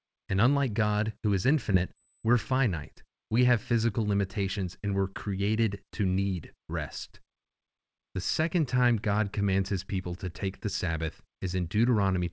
And unlike God, who is infinite, we're finite. We have physical limitations and we're created to need rest. The second time God commands his people to take the Sabbath is in Deuteronomy